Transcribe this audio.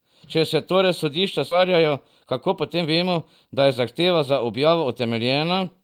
Če se torej sodišča s ukvarjajo, kako potem vemo, da je zahteva za objavo utemeljena?